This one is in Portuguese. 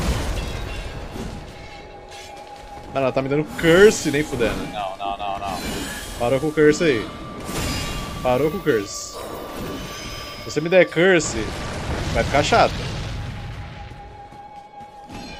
Ah, ela tá me dando curse, nem fudendo. Não, não, não, não. Parou com o curse aí. Parou com o curse. Se você me der curse, vai ficar chato.